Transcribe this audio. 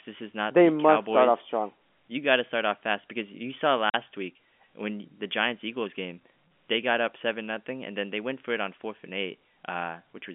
This is not they the must start off strong you got to start off fast because you saw last week when the Giants Eagles game, they got up seven nothing, and then they went for it on fourth and eight, uh, which